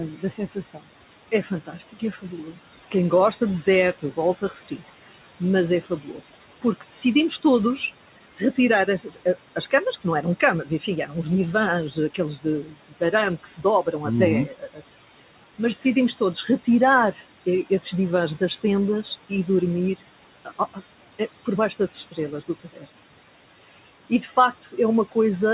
da sensação. É fantástico, é fabuloso. Quem gosta, deserto, eu volto a referir. Mas é fabuloso. Porque decidimos todos retirar as, as camas, que não eram camas, enfim, eram os divãs, aqueles de, de arame que se dobram uhum. até. Eh, mas decidimos todos retirar eh, esses divãs das tendas e dormir eh, por baixo das estrelas do deserto. E de facto é uma coisa.